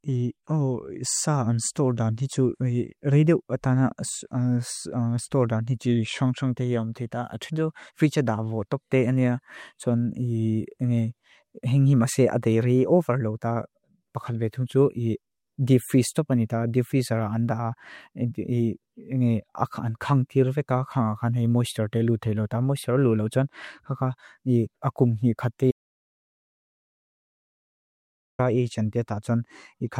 Saa an stor daan ditu, reidu atan an stor daan ditu shong shong te yawm te ta. Atudu fritcha daavu otok te anya. Soan inge henghi maase atei rei ofar lo. Ta pakalbe tung tsu i deep freeze top anita. Deep freeze ara anda inge akhan khang tirve ka, khang akhan hei moisture te lu te lo. Ta moisture lu lo soan khakha aakung hei khatei dry age antea ta soan. I